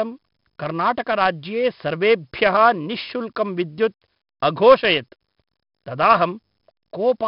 कर्णाटकराज्ये सर्वेभ्यः निःशुल्कं विद्युत् अघोषयत् तदाहं